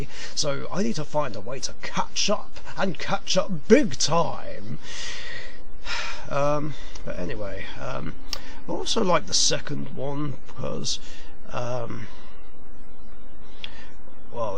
so I need to find a way to catch up, and catch up big time! Um, but anyway, um, I also like the second one because, um, well,